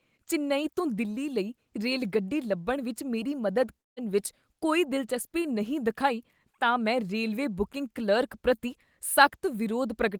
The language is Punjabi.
ਚੇਨੱਈ ਤੋਂ ਦਿੱਲੀ ਲਈ ਰੇਲਗੱਡੀ ਲੱਭਣ ਵਿੱਚ ਮੇਰੀ ਮਦਦ ਕਰਨ ਵਿੱਚ ਕੋਈ ਦਿਲਚਸਪੀ ਨਹੀਂ ਦਿਖਾਈ ਤਾਂ ਮੈਂ ਰੇਲਵੇ ਬੁਕਿੰਗ ਕਲਰਕ ਪ੍ਰਤੀ ਸਖ਼ਤ ਵਿਰੋਧ